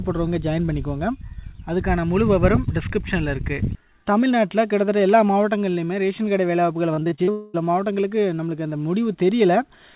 தேவைப்படுறவங்க ஜாயின் பண்ணிக்கோங்க அதுக்கான முழு விவரம் டிஸ்கிரிப்ஷனில் இருக்குது தமிழ்நாட்டில் கிட்டத்தட்ட எல்லா மாவட்டங்கள்லையுமே ரேஷன் கடை வேலைவாய்ப்புகள் வந்துச்சு சில மாவட்டங்களுக்கு நம்மளுக்கு அந்த முடிவு தெரியலை